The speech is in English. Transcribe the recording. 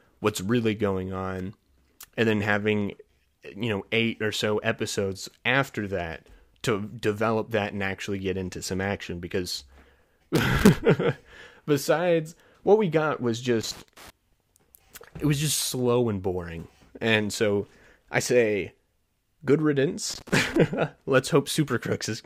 what's really going on and then having you know eight or so episodes after that to develop that and actually get into some action because besides what we got was just it was just slow and boring. And so I say good riddance. let's hope Super Crooks is